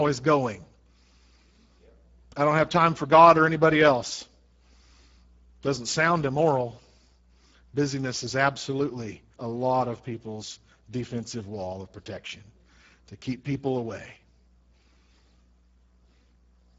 always going. I don't have time for God or anybody else. Doesn't sound immoral. Busyness is absolutely a lot of people's defensive wall of protection to keep people away.